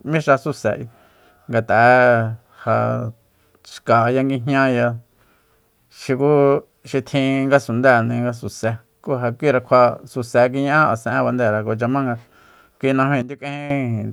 míxa suse ayi ngat'a'e ja xkaya nguijñaya xuku xi tjin ngasundéende nga suse ku ja kuira kjua suse kiña'á asen'e bandera kuacha ma nga kui najmi ndiu k'ejin ijin